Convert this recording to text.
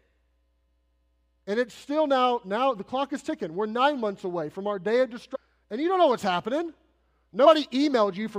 And it's still now, now the clock is ticking. We're nine months away from our day of destruction. And you don't know what's happening. Nobody emailed you from